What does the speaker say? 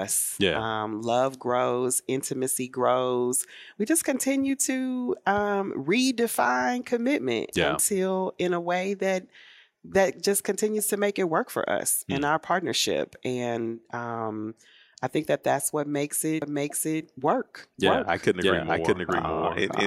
us. Yeah. Um, love grows, intimacy grows. We just continue to um, redefine commitment yeah. until in a way that that just continues to make it work for us mm. our partnership. And um, I think that that's what makes it work. Yeah, I couldn't agree more. Uh, and,